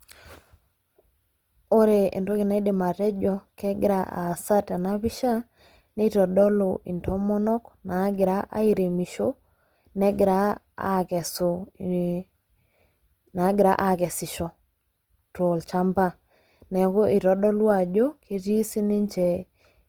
Wore entoki naidim atejo kekira aasa tena pisha, nitodolu intomonok naakira airemisho, negira aakesu, naakira aakesisho tolshamba. Neeku itodolu ajo ketii sininche